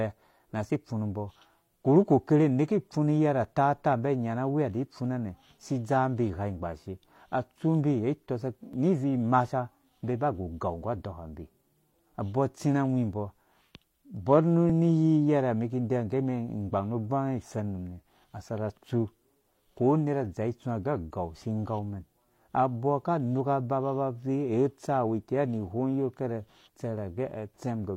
nasi ifnumbɔ koru kokori uneke ifunu iyere utata wimbi. anya ra awiya adi ifuna nɛ. asi idzanga umbi igha ingbashe atsu umbi atos ni imimasha umbi aba gugau nggu adɔkambi abɔɔ atsirha angwimbɔ bɔr ni iyi iyɛrɛ umum iki ideyiwa ngge umɛn igbang nu uba ifɛn num nɛ asaka atsu ko unera adzaa itsu wa agɛ agau si igaumɛn abɔɔ ka anukɛ aba aba avi eh utsa wuti ni ighong ƙɛrɛ tsɛrhagɛ utsɛm